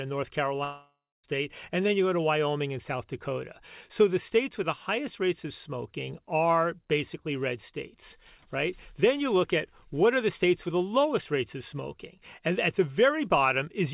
a North Carolina state, and then you go to Wyoming and South Dakota. So the states with the highest rates of smoking are basically red states right? Then you look at what are the states with the lowest rates of smoking. And at the very bottom is